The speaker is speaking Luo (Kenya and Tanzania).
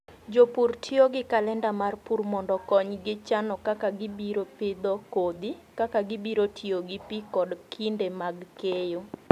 Jopur tiyo gi kalenda mar pur mondo okonygi chano kaka gibiro pidho kodhi, kaka gibiro tiyo gi pi, kod kinde mag keyo.